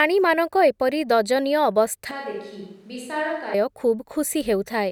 ପ୍ରାଣୀମାନଙ୍କ ଏପରି ଦଯନୀୟ ଅବସ୍ଥା ଦେଖି, ବିଶାଳକାୟ ଖୁବ୍ ଖୁସି ହେଉଥାଏ ।